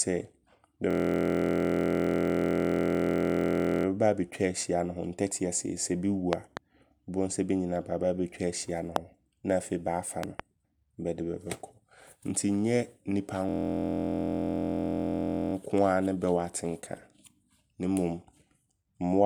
sɛ, bɛbɛba abɛtwa ahyia ne ho. Ntatia sei sɛ bi wu a,wobɛhu sɛ bɛnyinaa baaba abɛtwa ahyia ne ho. Na afei baafa no bɛde no bɛkɔ. Nti nyɛ nnipa nkoaa ne